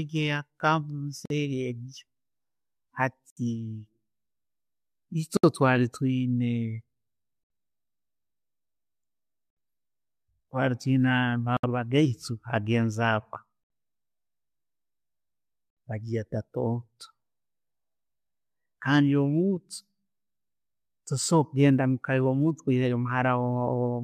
Hati itwe twali tuyiine twali tuyine amarwa gaitu agenzaarwa. Bageita tonto kandi tosobora kugenda okayiiyayo nko omuhaara wo'muntu